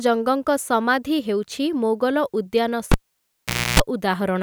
ସମାଧି ହେଉଛି ମୋଗଲ ଉଦ୍ୟାନ ଏକ ଉଦାହରଣ